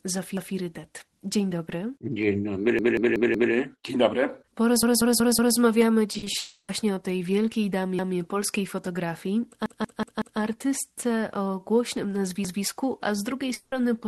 Zofiry Det. Dzień dobry. Dzień dobry. Dzień dobry. Porozmawiamy dziś właśnie o tej wielkiej damie polskiej fotografii, artystce o głośnym nazwisku, a z drugiej strony